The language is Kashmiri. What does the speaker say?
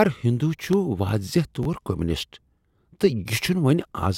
ہندو چھ واضح طور کمیونسٹ تہٕ یہ چھنہٕ وۄنۍ